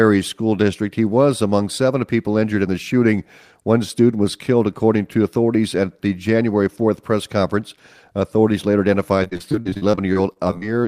Perry School District. He was among seven people injured in the shooting. One student was killed, according to authorities at the January 4th press conference. Authorities later identified the student as 11 year old Ahmir